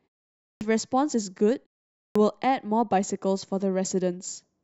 if response is good will add more bicycles for the residents